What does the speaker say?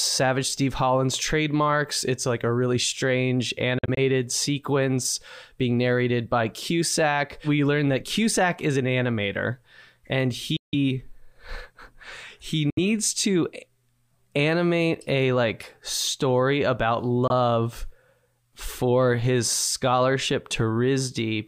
Savage Steve Holland's trademarks. It's like a really strange animated sequence being narrated by Cusack. We learn that Cusack is an animator and he he needs to animate a like story about love for his scholarship to RISD